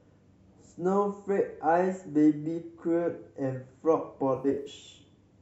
snowflake ice baby and frog